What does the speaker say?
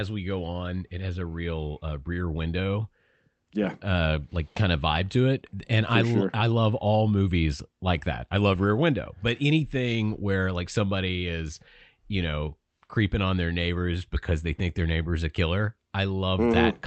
as we go on, it has a real uh, rear window yeah, uh, like kind of vibe to it. And For I sure. I love all movies like that. I love Rear Window, but anything where like somebody is, you know, creeping on their neighbors because they think their neighbor's a killer. I love mm. that